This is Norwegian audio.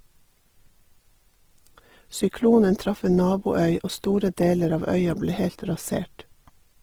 Syklonen traff en naboøy, og store deler av øya ble helt rasert.